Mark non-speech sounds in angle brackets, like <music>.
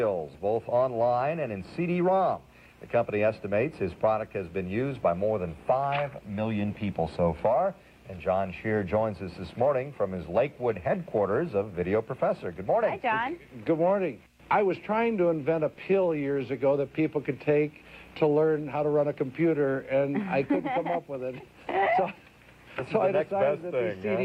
both online and in CD-ROM. The company estimates his product has been used by more than 5 million people so far. And John Scherer joins us this morning from his Lakewood headquarters of Video Professor. Good morning. Hi, John. Good morning. I was trying to invent a pill years ago that people could take to learn how to run a computer, and I couldn't come up with it. <laughs> So, so I decided that thing,